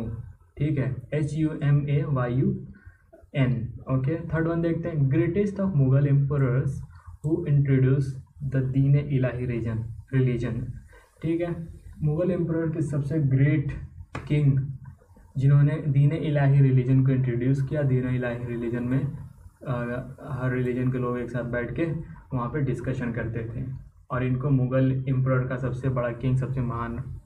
ठीक है H U M A Y U N okay third one देखते हैं greatest of Mughal emperors who introduce the Din Ilahi region religion ठीक है मुगल एम्पर के सबसे ग्रेट किंग जिन्होंने दीन इलाही रिलीजन को इंट्रोड्यूस किया दीन इलाही रिलीजन में आ, हर रिलीजन के लोग एक साथ बैठ के वहाँ पे डिस्कशन करते थे और इनको मुग़ल एम्प्रॉयर का सबसे बड़ा किंग सबसे महान